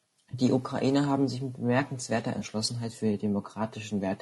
Die Ukrainer haben sich mit bemerkenswerter Entschlossenheit für die demokratischen Werte